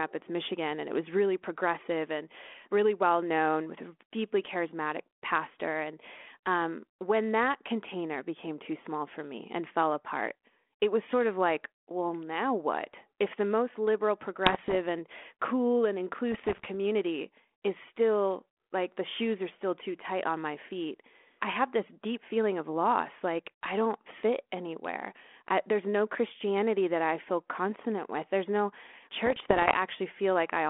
Rapids, Michigan, and it was really progressive and really well known with a deeply charismatic pastor. And um, when that container became too small for me and fell apart, it was sort of like, well, now what? If the most liberal, progressive, and cool and inclusive community is still like the shoes are still too tight on my feet, I have this deep feeling of loss. Like I don't fit anywhere. I, there's no Christianity that I feel consonant with. There's no church that I actually feel like I